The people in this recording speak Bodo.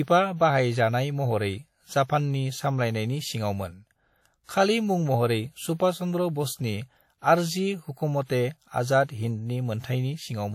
द्वीपआ बाहाय जानाय महरै जाफान्नि सामलायनायनि सिङावमोन, खालि मुं महरै सुभाष चंद्र बसनि आर्जी हुकुमते आजाद हिंदनि मोन्थायनि सिङावमोन।